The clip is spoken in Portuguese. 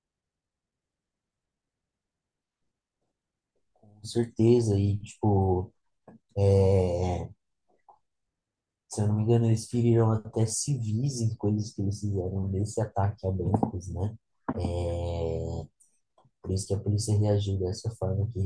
com certeza, e tipo, é, se eu não me engano, eles feriram até civis em coisas que eles fizeram nesse ataque a bancos, né? É, Por isso que a polícia reagiu dessa forma que